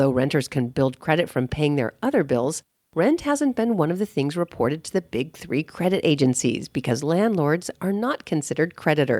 renters can build credit from paying their other bills, rent hasn't been one of the things reported to the big three credit agencies because landlords are not considered creditors.